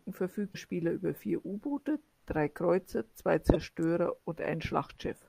verfügt Spieler über vier U-Boote, drei Kreuzer, zwei Zerstörer und ein Schlachtschiff.